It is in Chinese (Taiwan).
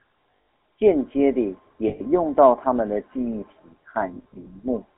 間接地也用到他們的記憶體和螢幕